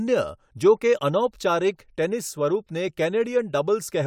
અન્ય, જો કે અનૌપચારિક, ટેનિસ સ્વરૂપને કેનેડિયન ડબલ્સ